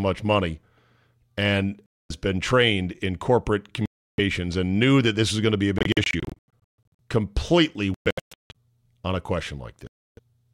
much money and been trained in corporate communications and knew that this was going to be a big issue completely whiffed on a question like